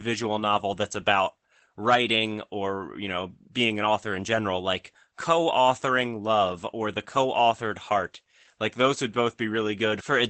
visual novel that's about writing or, you know, being an author in general, like co-authoring love or the co-authored heart. Like those would both be really good for a